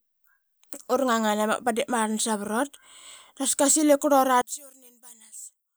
ura ngang ana mak ippada ma rlngi savrot da saqi qasil ip qurlura da saqi uranin banas.